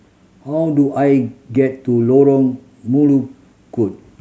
how do I get to Lorong Melukut